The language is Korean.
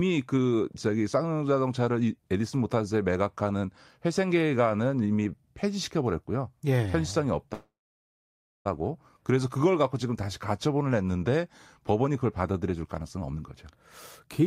이미 그 저기 쌍용자동차를 에디슨 모터스에 매각하는 회생계획안은 이미 폐지시켜 버렸고요. 예. 현실성이 없다고. 그래서 그걸 갖고 지금 다시 가처분을 냈는데 법원이 그걸 받아들여 줄 가능성은 없는 거죠. 개인